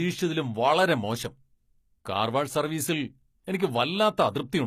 പ്രതീക്ഷിച്ചതിലും വളരെ മോശം. കാർ വാഷ് സർവീസിൽ എനിക്ക് വല്ലാത്ത അതൃപ്തിയുണ്ട്.